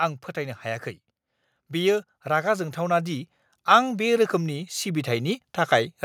आं फोथायनो हायाखै! बेयो रागा जोंथावना दि आं बे रोखोमनि सिबिथायनि थाखाय